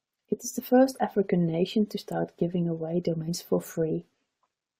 It is the first African nation to start giving away domains for free.